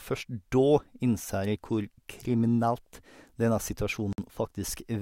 først da innser jeg hvor kriminelt denne situasjonen faktisk